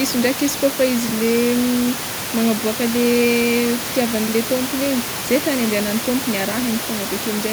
piso ndraiky izy kôfa izy le magnaboaka le fitiavanle tômpony iny, ze tany andianan'ny tômpony arahany fôgna avekeo aminjegny